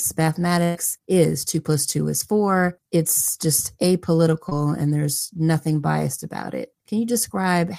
Mathematics is two plus two is four. It's just apolitical and there's nothing biased about it. Can you describe